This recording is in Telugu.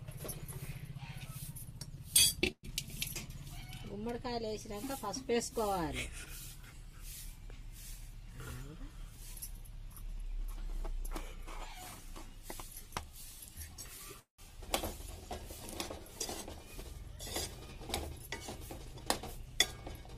గుమ్మడికాయలు వేసినాక పసుపు వేసుకోవాలి